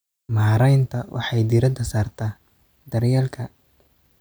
Maareynta waxay diiradda saartaa daryeelka